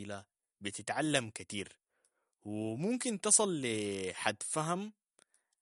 بتتعلم كتير و ممكن تصل لحد فهم